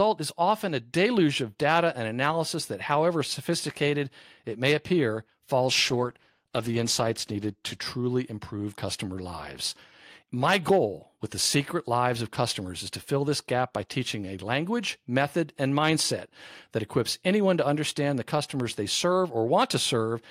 is often a deluge of data and analysis that, however sophisticated it may appear, falls short of the insights needed to truly improve customer lives. My goal with the secret lives of customers is to fill this gap by teaching a language, method, and mindset that equips anyone to understand the customers they serve or want to serve.